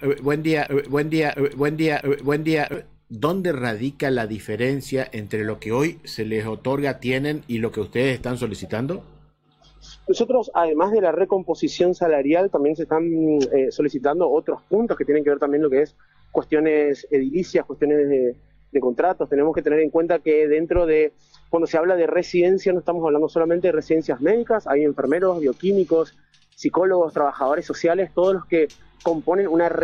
dónde radica la diferencia entre lo que hoy se les otorga, tienen y lo que ustedes están solicitando? Nosotros, además de la recomposición salarial, también se están eh, solicitando otros puntos que tienen que ver también lo que es cuestiones edilicias, cuestiones de, de contratos. Tenemos que tener en cuenta que dentro de, cuando se habla de residencia, no estamos hablando solamente de residencias médicas, hay enfermeros, bioquímicos, psicólogos, trabajadores sociales, todos los que componen una